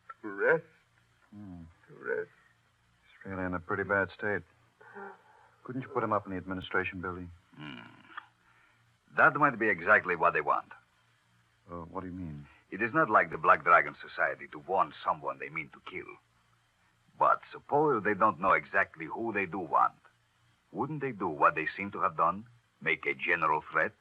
to rest, hmm. to rest. He's really in a pretty bad state. Couldn't you put him up in the administration building? Hmm. That might be exactly what they want. Uh, what do you mean? It is not like the Black Dragon Society to warn someone they mean to kill. But suppose they don't know exactly who they do want. Wouldn't they do what they seem to have done? Make a general threat